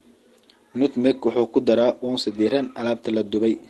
Nutmeg wuxuu ku daraa uunsi diiran alaabta la dubay.